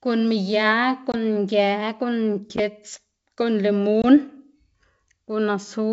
Guꞌn miyag, guꞌn ngë, guꞌn nkits, guꞌn limun, guꞌn azul,